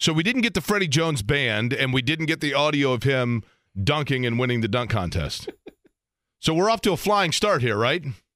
So we didn't get the Freddy Jones band, and we didn't get the audio of him dunking and winning the dunk contest. so we're off to a flying start here, right?